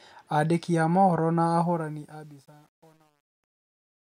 Aandĩki a mohoro na ahũrani a mbica o nao nĩ magakorũo